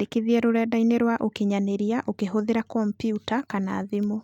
Wĩnyandĩkithie rũrenda-inĩ rwa ũkinyanĩria ũkĩhũthĩra komupiuta kana thimũ.